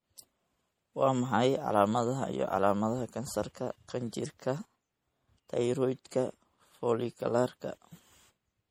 Waa maxay calaamadaha iyo calaamadaha kansarka qanjirka thyroidka, follicularka?